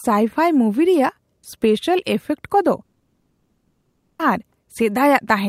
sci-fi movie ᱨᱮᱭᱟᱜ special effect ᱠᱚᱫᱚ ᱟᱨ ᱥᱮᱫᱟᱭᱟᱜ ᱛᱟᱦᱮᱸ